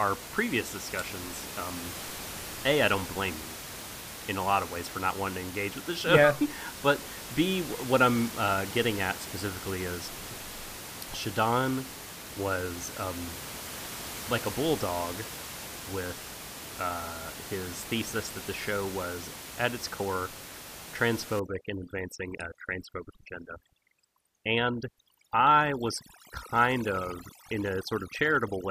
our previous discussions, um, a I don't blame you in a lot of ways for not wanting to engage with the show. Yeah. but b what I'm uh, getting at specifically is Shadon was um, like a bulldog with uh, his thesis that the show was at its core transphobic and advancing a transphobic agenda. And I was kind of, in a sort of charitable